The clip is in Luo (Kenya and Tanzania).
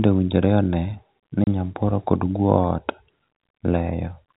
owinjore onee ni nyambura kod guo ot leyo.